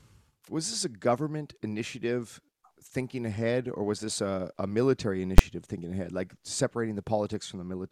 was this a government initiative thinking ahead, or was this a, a military initiative thinking ahead, like separating the politics from the military?